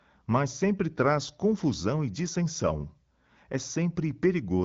mas sempre traz confusão e dissensão. É sempre perigoso.